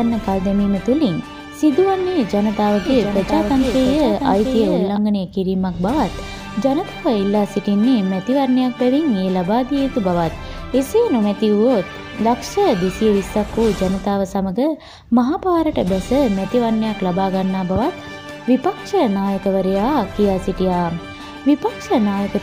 කල්දමීම තුළින් සිදුවන්නේ ජනතාවගේ ප්‍රජාතන්ත්‍රයේ අයිතිය උල්ලංඝනය කිරීමක් බවත් ජනතාව ඉල්ලා සිටින්නේ මැතිවරණයක් බැවින් ඒ ලබා දිය යුතු බවත් එසේ නොමැති වුවොත් ලක්ෂ දෙසිය විස්සක් වූ ජනතාව සමඟ මහපාරට බැස මැතිවන්නයක් ලබාගන්නා බවත් විපක්ෂ නායකවරයා කියා සිටියා. විපක්ෂ නායකතුමා